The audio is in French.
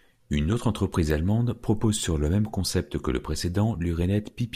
Une autre entreprise allemande propose sur le même concept que le précédent l'urinette